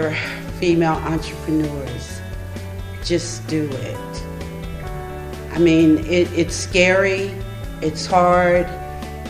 female entrepreneurs? Just do it. I mean, it, it's scary, it's hard,